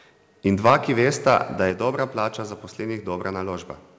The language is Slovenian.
In dva, ki vesta, da je dobra plača zaposlenih dobra naložba.